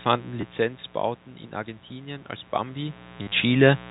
fanden Lizenzbauten in Argentinien als Bambi, in Chile